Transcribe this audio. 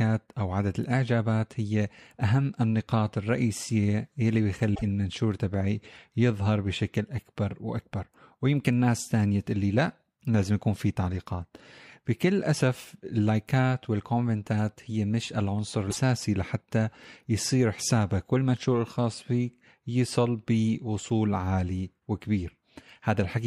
او عدد الاعجابات هي اهم النقاط الرئيسية يلي بيخلي المنشور تبعي يظهر بشكل اكبر واكبر ويمكن ناس تانية تقول لي لا لازم يكون في تعليقات بكل أسف اللايكات والكومنتات هي مش العنصر الأساسي لحتى يصير حسابك والمنشور الخاص فيك يصل بوصول عالي وكبير هذا الحكي